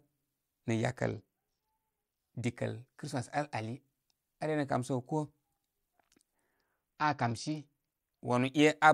nə yakəl dikəl christmas al ali. Arey ren kamsəgə koo. Aa kamsi wanu e aa